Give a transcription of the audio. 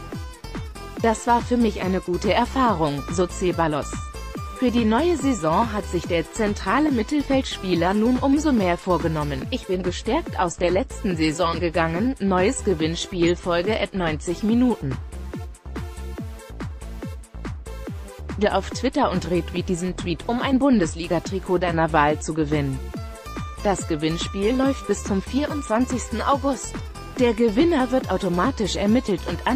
Das war für mich eine gute Erfahrung, so Ceballos. Für die neue Saison hat sich der zentrale Mittelfeldspieler nun umso mehr vorgenommen. Ich bin gestärkt aus der letzten Saison gegangen, neues Gewinnspiel Folge at 90 Minuten. Geh Auf Twitter und retweet diesen Tweet, um ein Bundesliga-Trikot deiner Wahl zu gewinnen. Das Gewinnspiel läuft bis zum 24. August. Der Gewinner wird automatisch ermittelt und